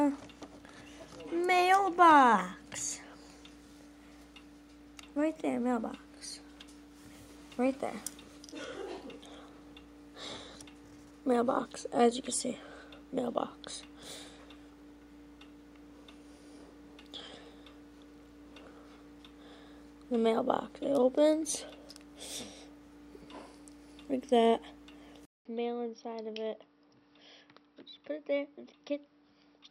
mailbox. Right there, mailbox. Right there. Mailbox, as you can see. Mailbox. the mailbox. It opens like that. There's mail inside of it. Just put it there. It's a kit.